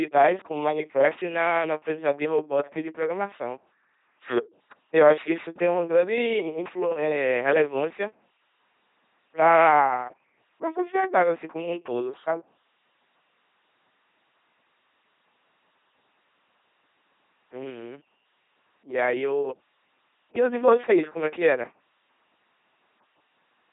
digitais como Minecraft na, na aprendizagem de robótica e de programação. Eu acho que isso tem uma grande influ- eh, relevância para para a sociedade, assim, como um todo, sabe? Uhum. E aí eu. E o de vocês, como é que era?